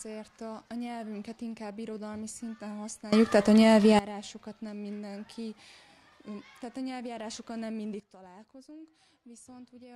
azért a, a nyelvünket inkább irodalmi szinten használjuk, tehát a nyelvjárásokat nem mindenki tehát a nyelvjárásokkal nem mindig találkozunk, viszont ugye